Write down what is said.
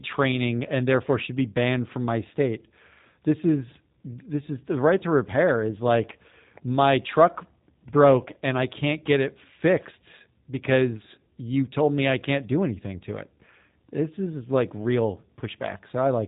training and therefore should be banned from my state. This is this is the right to repair is like my truck broke and I can't get it fixed because you told me I can't do anything to it. This is like real pushback. So I like